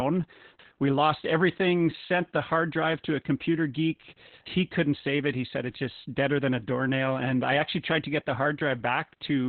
down. We lost everything, sent the hard drive to a computer geek. He couldn't save it. He said it's just deader than a doornail. And I actually tried to get the hard drive back to